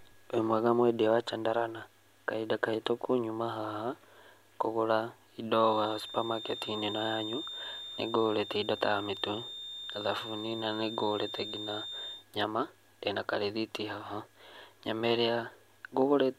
Wĩ mwega mwendia wa Chandarana? Kahinda kahĩtũku nyuma haha kũgũra indo haha cumbamaketi-inĩ ĩno yanyu nĩngũgũrĩte indo ta mĩtu na thabuni na nĩ ngũgũrĩte nginya nyama ndĩna karĩthiti haha, nyama ĩria ngũgũrĩte